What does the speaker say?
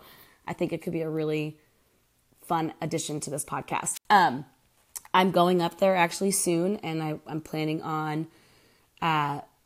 I think it could be a really fun addition to this podcast. Um, I'm going up there actually soon, and I, am planning on uh,